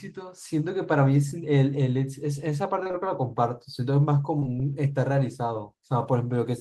éxito, siento que para mí es el, el, ex- es, esa parte creo que la comparto, siento que es más común estar realizado. O sea, por ejemplo, yo que